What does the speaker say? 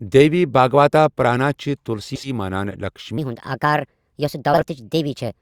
دیوی بھاگواتا پرانا چھِ تُلسی مانان لکشمی ہُنٛد آکار، یۄسہ دولتٕچ دیوی چھےٚ